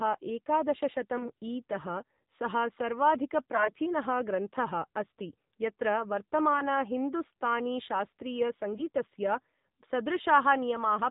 एकादशशतं ई.तः, सः सर्वाधिकप्राचीनः ग्रन्थः अस्ति यत्र वर्तमानहिन्दुस्तानीशास्त्रीयसङ्गीतस्य सदृशाः नियमाः